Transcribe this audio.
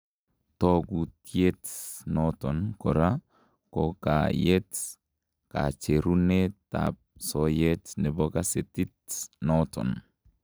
Tookutyet noton koraa kokayeet kacherunetab soyeet nebo kaseetiit noton